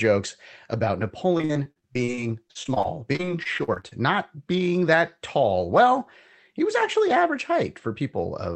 jokes about Napoleon being small, being short, not being that tall. Well, he was actually average height for people of